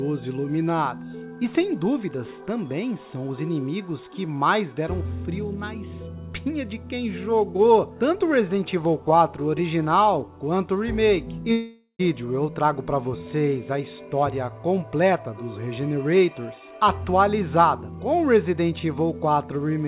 Iluminados. E sem dúvidas também são os inimigos que mais deram frio na espinha de quem jogou tanto Resident Evil 4 original quanto o remake. E vídeo eu trago para vocês a história completa dos Regenerators atualizada com Resident Evil 4